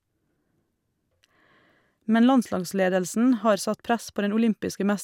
Men landslagsledelsen har satt press på den olympiske